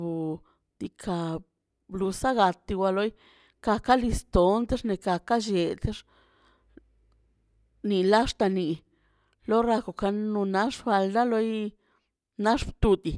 diikaꞌ diikaꞌ blusa galt galoy kaka listonx ne kaka xex ni ḻax tani lo rajo kanu nax falda ḻoi nax to di